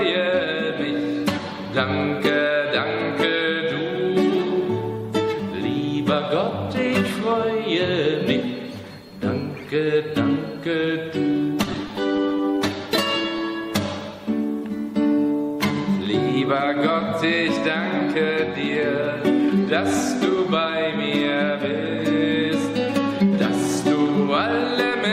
danke, du. Lieber Gott, ich danke dir, dass du bei mir bist, dass du alle